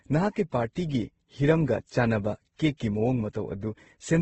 ꯅꯍꯥꯛꯀꯤ ꯄꯥꯔꯇꯤꯒꯤ ꯍꯤꯔꯝꯒ ꯆꯥꯟꯅꯕ ꯀꯦꯛꯀꯤ ꯃꯑꯣꯡ ꯃꯇꯧ ꯑꯗꯨ